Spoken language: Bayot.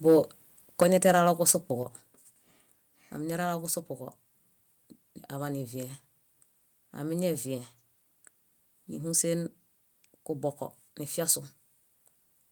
bóo koneteralo kusupuġo, amiñaralo kusupuġo aḃaniviẽ. Amiñaviẽ, níhusen kuboko, nifiasu,